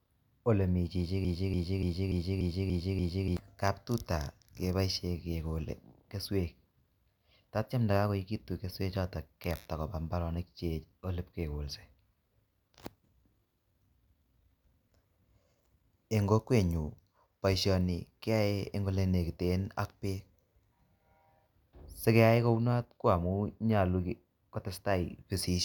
Ole mi chichi Kap tuta keboisie kekole keswek atya ye kakoekitu keswechotok keyapta koba mbaronik cheechen che ipke kolsei eng kokwwet nyu boisioni keae eng ole nekiten ak beek sikeai kunot konyalu kotestai kesisiet.